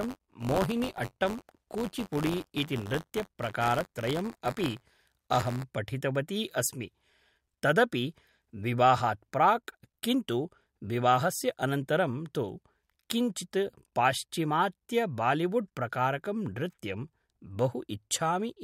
मोहिनी अट्टं कुचिपुडि इति नृत्यप्रकारत्रयम् अपि अहं पठितवती अस्मि तदपि विवाहात् प्राक् किन्तु विवाहस्य अनन्तरं तु किञ्चित् पाश्चिमात्यबालिवुड्प्रकारकं नृत्यं बहु इच्छामि